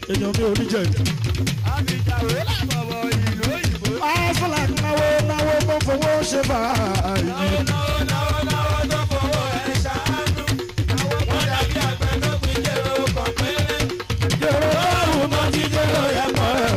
èèyàn mi ò ní jẹjẹ. àbíjàwé làbọ̀bọ̀ ìlú òyìnbó. asọ́là náwó náwó tó fowó ṣe bá a yìí. náwó náwó náwó náwó tó fowó ẹ ṣáájú. àwọn kan dàbí àgbẹ̀ tó fi jẹ́rọ ọkọ̀ péré. jẹ́rọ ọ̀rùn mọ́ ti jẹ́rọ ẹ̀pọ̀